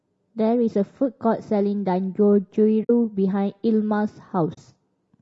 there is a food court selling Dangojiru behind Ilma's house